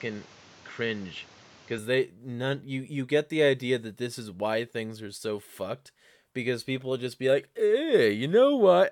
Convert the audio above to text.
cringe because they none you you get the idea that this is why things are so fucked because people will just be like, eh, you know what?